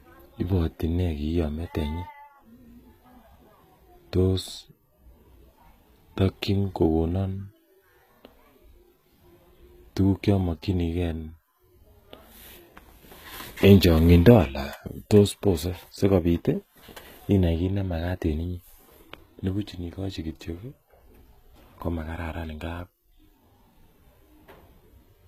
iboti nee kii ome tenyi, tos tokyin kogonon tuguk chomokyinigen en chong'indo ala bose sikobit inai kiit nemagat en inyee, nibuch inigochi kityok ii komagararan ingab